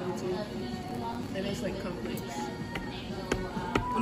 you That is like complex. What do